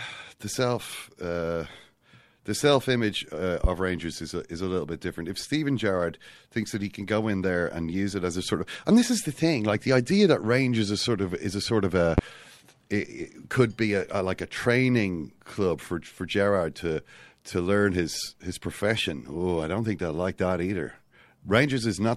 the self uh, the self image uh, of Rangers is a, is a little bit different. If Steven Gerrard thinks that he can go in there and use it as a sort of, and this is the thing, like the idea that Rangers is sort of is a sort of a it, it could be a, a, like a training club for for Gerrard to to learn his his profession. Oh, I don't think they'll like that either. Rangers is not